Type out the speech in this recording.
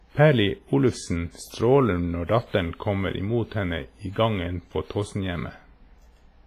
Perly Olufsen stråler når datteren kommer imot henne i gangen på Tåsenhjemmet.